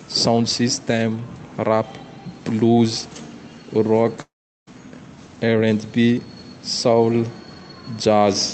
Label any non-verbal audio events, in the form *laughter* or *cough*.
sound system, *noise* rap, *noise* blouse, *noise* rock, *noise* R&B, *noise* soul, *noise* jazz.